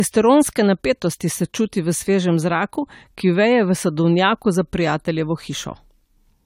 testosteronske napetosti se čuti v svežem zraku, ki veje v sadovnjaku za prijateljevo hišo.